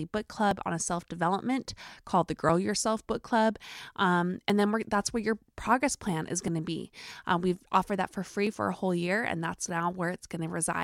book club on a self development called the Grow Yourself Book Club. Um, and then that's where your progress plan is going to be. Uh, we've offered that for free for a whole year, and that's now where it's going to reside